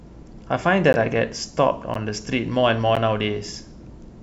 I find that I get stopped on the street more and more nowadays